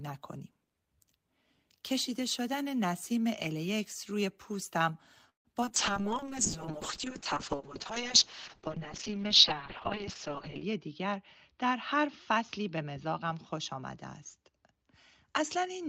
نکنیم. کشیده شدن نسیم الیکس روی پوستم با تمام زمختی و تفاوتهایش با نسیم شهرهای ساحلی دیگر در هر فصلی به مزاقم خوش آمده است. اصلا این